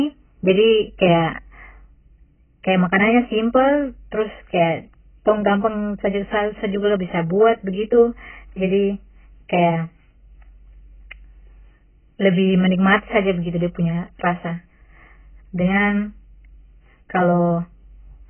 jadi kaya, kaya makanannya simpel trus kaya tong gampang saja sa-sa juga bisa buat begitu jadi kaya, lebih menikmati saja begitu de punya rasa, dengan kalo